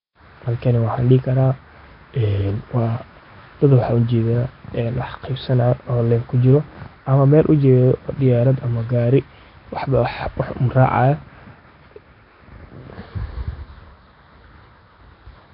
Shaqo bixintu waa hab muhiim ah oo bulshada dhexdeeda lagu xoojiyo dhaqaalaha iyo horumarka, iyadoo loo marayo helidda shaqooyin ku habboon xirfadaha iyo aqoonta shaqaalaha. Marka shirkad ama hay’ad ay shaqo bixiso, waxay hubisaa in shaqaalaha la qoro ay si buuxda u fahmaan waajibaadka iyo mas’uuliyadaha